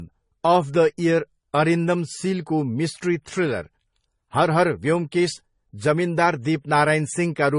of the year Arindam सिलको mystery thriller Har Har Byomkesh जमिनदार दीपनारायण सिंहका